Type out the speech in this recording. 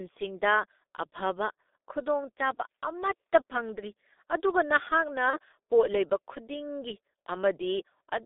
ꯗꯨꯀꯥꯟꯁꯤꯡꯗ ꯑꯐꯕ ꯈꯨꯗꯣꯡꯆꯥꯕ ꯑꯃꯠꯇ ꯐꯪꯗ꯭ꯔꯤ ꯑꯗꯨꯒ ꯅꯍꯥꯛꯅ ꯄꯣꯠ ꯂꯩꯕ ꯈꯨꯗꯤꯡꯒꯤ ꯑꯃꯗꯤ